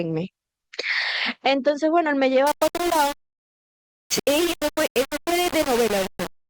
mátenme. Entonces, bueno, él me lleva para otro lado. Sí, ey, eso fue, eso fue de, de novela, ¿viste?